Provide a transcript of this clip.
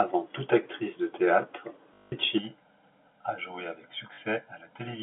Avant tout actrice de théâtre, Ricci a joué avec succès à la télévision.